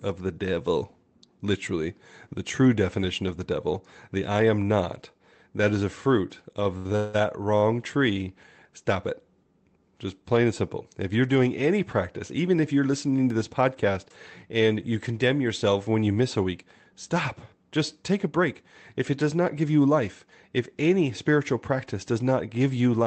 of the devil literally, the true definition of the devil, the I am not, that is a fruit of that wrong tree, stop it. Just plain and simple. If you're doing any practice, even if you're listening to this podcast and you condemn yourself when you miss a week, stop. Just take a break. If it does not give you life, if any spiritual practice does not give you